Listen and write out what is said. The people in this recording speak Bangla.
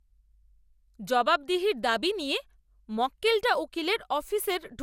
জবাবদিহির দাবি নিয়ে মক্কেলটা উকিলের অফিসের